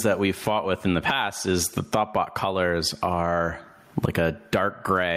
that we fought with in the past is the Thoughtbot colors are like a dark gray,